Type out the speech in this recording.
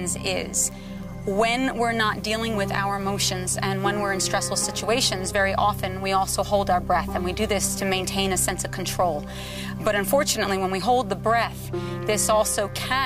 is, when we're not dealing with our emotions and when we're in stressful situations, very often we also hold our breath, and we do this to maintain a sense of control. But unfortunately, when we hold the breath, this also can